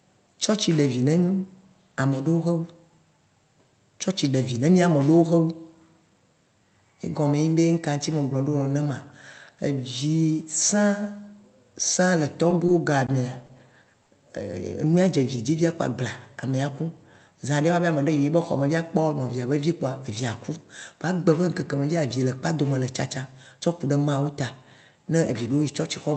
Tsɔtsi ɖe vi ne mì ameɖewo xɔ wu, tsɔtsi ɖevi ne mìa meɖewo xɔ wu. Ye gɔme ye nyi be, nuka ŋti me glɔe ɖo nenema? Evi sãsã le tɔgbuiwo be gamea nu adze vi dzi via kpoa gbla ame aku. Zãɖe wobe ameɖe yi ye be xɔ me va yi kpɔ nɔvia be vi kpoa via ku. Vɔa egbe be ŋkeke me via, evi le kpadome le tsatsam tsɔ ku ɖe Mawu ta. Ne evi ɖewo yi tsɔtsi kpame,